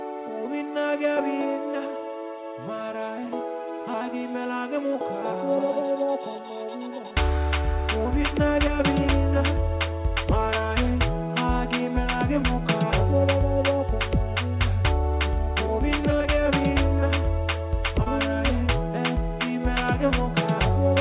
Ubina gabina marai agi melage mukha na gabina